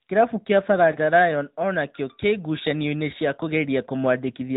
Kĩrabu kĩa Baranja Lion onakĩo kĩngucanioinĩ cia kũgeria kũmwandĩkithia